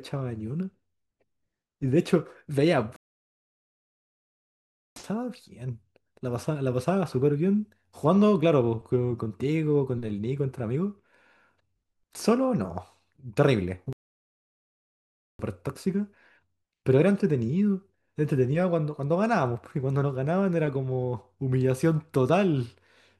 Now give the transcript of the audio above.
cachaba ni una. Y de hecho, veía a pura pasaba bien. La pasaba, la pasaba súper bien. Jugando, claro, pues, co- contigo, con el Nico, entre amigos. Solo no. Terrible, un súper tóxica. Pero era entretenido. Entretenido cuando, cuando ganábamos, porque cuando nos ganaban era como humillación total.